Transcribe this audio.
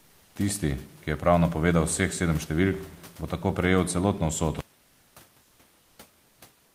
Tisti, ki je prav napovedal vseh sedem številk, bo tako prejel celotno vsoto,